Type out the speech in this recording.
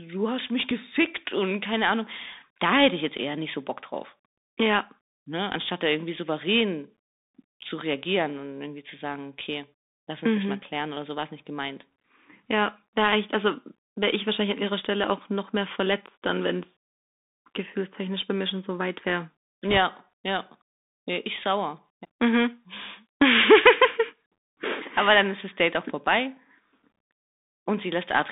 Du hast mich gefickt und keine Ahnung. Da hätte ich jetzt eher nicht so Bock drauf. Ja. Ne? Anstatt da irgendwie souverän zu reagieren und irgendwie zu sagen, okay, lass uns mhm. das mal klären oder so war es nicht gemeint. Ja, wäre echt, also wäre ich wahrscheinlich an ihrer Stelle auch noch mehr verletzt, dann, wenn es gefühlstechnisch bei mir schon so weit wäre. Ja, ja. Nee, ich sauer. Mhm. Aber dann ist das Date auch vorbei. Und sie lässt Adrian